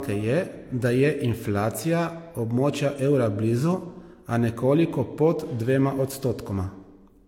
je, da je inflacija območja evra blizu, a nekoliko pod dvema odstotkoma.